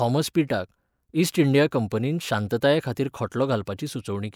Thomas पिटाक, east India कंपनीन शांततायेखातीर खटलो घालपाची सुचोवणी